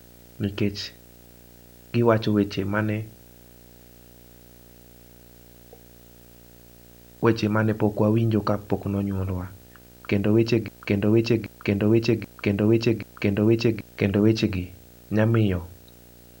nikech gi wacho weche ma ne weche mane pok wa winjo ka pok ne onyuolwa ,kendo weche kendo weche gi nya miyo